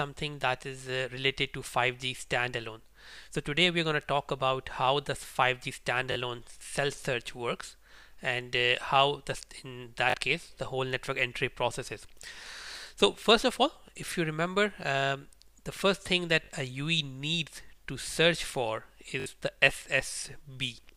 something that is uh, related to 5G standalone. So today we're going to talk about how the 5G standalone cell search works and uh, how the, in that case the whole network entry process is. So first of all, if you remember, um, the first thing that a UE needs to search for is the SSB,